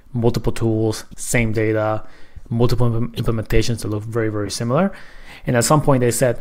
multiple tools, same data, multiple implementations that look very, very similar. And at some point they said,